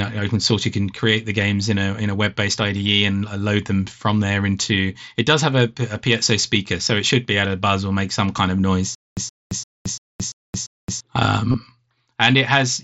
open source. You can create the games in a in a web based IDE and load them from there into. It does have a, a piezo speaker, so it should be able to buzz or make some kind of noise. Um, and it has.